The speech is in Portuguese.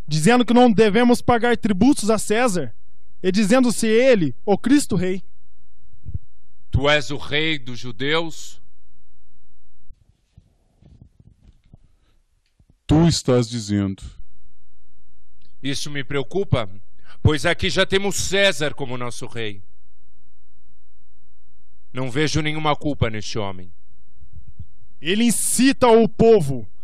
dizendo que não devemos pagar tributos a César, e dizendo-se ele o Cristo Rei. Tu és o Rei dos judeus? Tu estás dizendo. Isso me preocupa, pois aqui já temos César como nosso rei. Não vejo nenhuma culpa neste homem. Ele incita o povo,